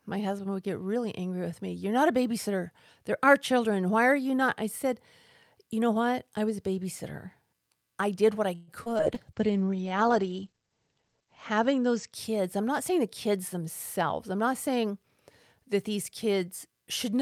My husband would get really angry with me. You're not a babysitter. There are children. Why are you not? I said, You know what? I was a babysitter. I did what I could, but in reality, having those kids, I'm not saying the kids themselves, I'm not saying that these kids should